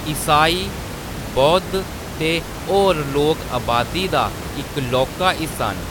ईसाई, बौद्ध ते होर लोक अबादी दा इक लौह्‌‌‌का हिस्सा न।